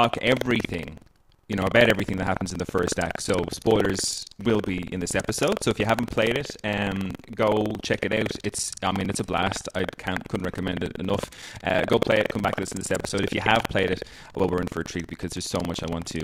talk everything you know, about everything that happens in the first act. So spoilers will be in this episode. So if you haven't played it, um, go check it out. It's, I mean, it's a blast. I can't, couldn't recommend it enough. Uh, go play it. Come back, listen to this episode. If you have played it, oh, well, we're in for a treat because there's so much I want to